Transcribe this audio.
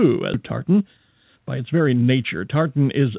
as tartan. By its very nature, tartan is